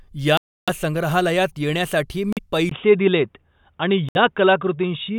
या संग्रहालयात येण्यासाठी मी पैसे दिलेत आणि या कलाकृतींशी